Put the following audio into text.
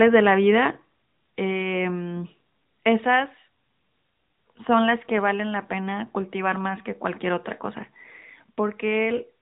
de la vida, em, esas son las que valen la pena cultivar más que cualquier otra cosa. Porque él